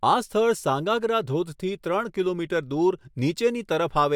આ સ્થળ સાંગાગરા ધોધથી ત્રણ કિલોમીટર દૂર નીચેની તરફ